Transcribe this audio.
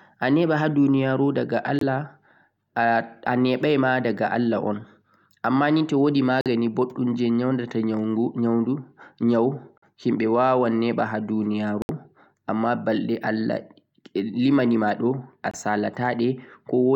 aneɓa ha duniyaru ma daga Allah, a'neɓai ma daga Allah on. Amma toh wodi magani je nyaudata nyau himɗe wawan neeɓa ha duniyaru. Amma balɗe Allah limanimaɗo asalataɗe koh